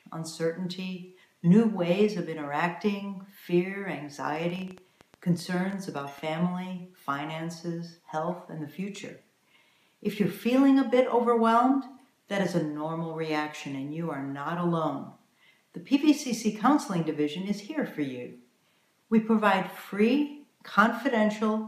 uncertainty, new ways of interacting, fear, anxiety, concerns about family, finances, health, and the future. If you're feeling a bit overwhelmed, that is a normal reaction and you are not alone. The PVCC Counseling Division is here for you. We provide free, confidential,